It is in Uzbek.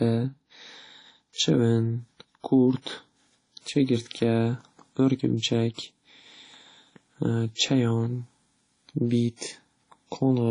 chivin, qurt, chigirtka, o'rgimchak, chayon, bit, qo'ng'iz.